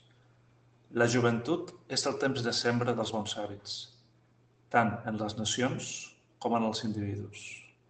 La joventut és el temps de sembra dels bons hàbits, tant en les nacions com en els individus.